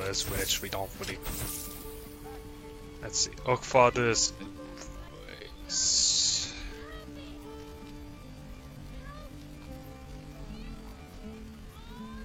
which we don't really Let's see. fathers and Ways.